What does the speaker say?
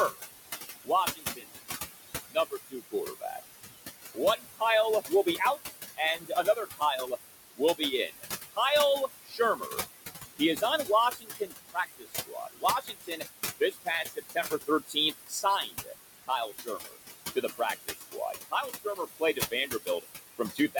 Washington's number two quarterback. One Kyle will be out, and another Kyle will be in. Kyle Shurmur. He is on Washington's practice squad. Washington, this past September 13th, signed Kyle Shurmur to the practice squad. Kyle Shurmur played at Vanderbilt from